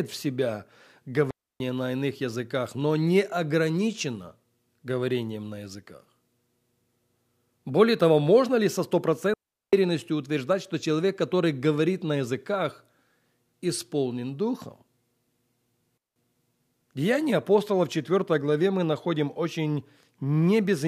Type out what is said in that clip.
в себя говорение на иных языках, но не ограничено говорением на языках? Более того, можно ли со стопроцентной уверенностью утверждать, что человек, который говорит на языках, исполнен духом? Деяния апостола в 4 главе мы находим очень